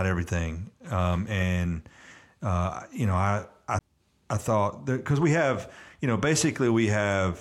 everything. Um, and uh, you know, I I I thought because we have you know basically we have